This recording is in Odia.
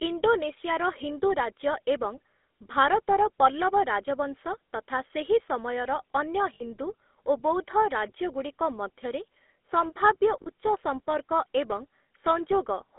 ଇଣ୍ଡୋନେସିଆର ହିନ୍ଦୁ ରାଜ୍ୟ ଏବଂ ଭାରତର ପଲ୍ଲବ ରାଜବଂଶ ତଥା ସେହି ସମୟର ଅନ୍ୟ ହିନ୍ଦୁ ଓ ବୌଦ୍ଧ ରାଜ୍ୟଗୁଡ଼ିକ ମଧ୍ୟରେ ସମ୍ଭାବ୍ୟ ଉଚ୍ଚ ସମ୍ପର୍କ ଏବଂ ସଂଯୋଗ